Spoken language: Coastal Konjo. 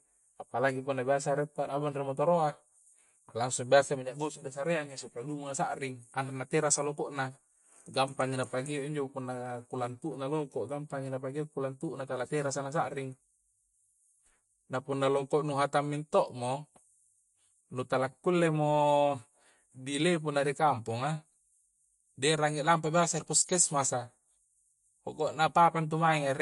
palagi punna biasa re' tau' da'bung ri motoroa langsung biasa minya' goso disareangi' supaya lumu' na sa'ring anre' na terasa' loko'na gampangi na pakea' injo punna kulangtu'na loko' gampangi na pageo' kulangtu'na tala terasa nasa'ring nah punna loko' hatangmi' to'mo nu tala kulle mo di le' punna ri kampongan' di erangi lampa' biasa ri poskesmasa' poko'na apa-apa intu mange